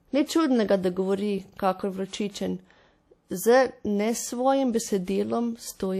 Nič čudnega, da govori kakor vročičen, z nesvojim besedilom, s